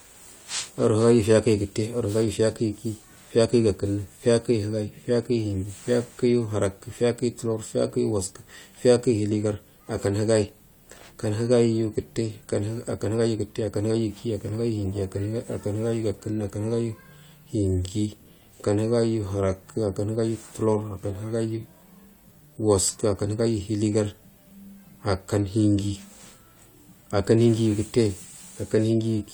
Hru higaiyu fiyakəyu gutte aru higaiyu figakyu kii aru higaiyu fiyakyu gakənnə fiyakəyu higai fiyakiyu hinji fiyakəyu harakə fiyakəyu tulor fiyakəyu waskə fiyakərya hiligar akkan higai akan higaigu gutte akkan higaiyu kii akkan higaiyu gakənnə akkan higaiyu higai akau higaigu hingi akan higaigu harakə akan higaiju tulor akan higaiyo waskə akkan higai hilgar akan hinji akan hinjiyu gətta akkan hinjigu